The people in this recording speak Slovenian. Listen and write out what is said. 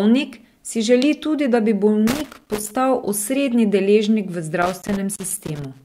Dovnik si želi tudi, da bi bolnik postal osrednji deležnik v zdravstvenem sistemu.